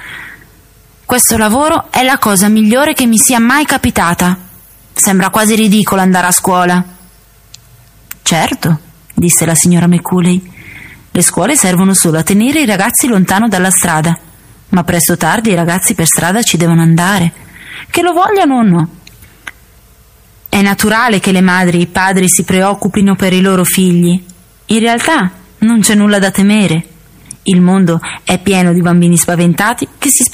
Questo lavoro è la cosa migliore che mi sia mai capitata. Sembra quasi ridicolo andare a scuola. Certo, disse la signora McCulley. Le scuole servono solo a tenere i ragazzi lontano dalla strada. Ma presto o tardi i ragazzi per strada ci devono andare. Che lo vogliano o no. È naturale che le madri e i padri si preoccupino per i loro figli. In realtà non c'è nulla da temere. Il mondo è pieno di bambini spaventati che si